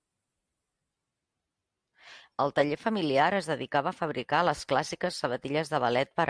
El taller familiar es dedicava a fabricar les clàssiques sabatilles de ballet per